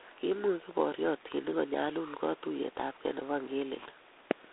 Kiimuch kiboriotinik konyalul katuiyeyabkei nebo ngelelik